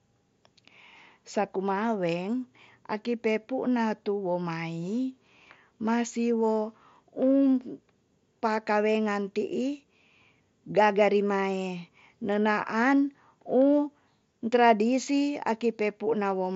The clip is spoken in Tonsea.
Sa kumaweng aki pepuna tu wo mai ma siwo ung pakawengan tii gaga rimae nenaan ung tradisi aki pepu na wo